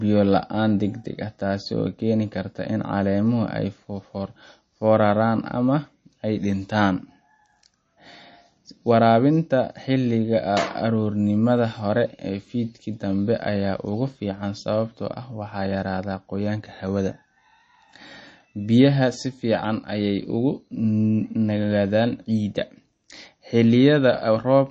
biyo la’aan degdeg ah, taasoo keeni karta in caleemuhu ay fooraraan ama ay dhintaan. Waraabinta xilliga aroornimada hore ama fiidkii dambe ayaa ugu fiican sababtoo ah waxaa yaraada qoyaanka hawada, biyahana si fiican ayay ugu sii nagaanayaan ciidda. Xilliyada roobka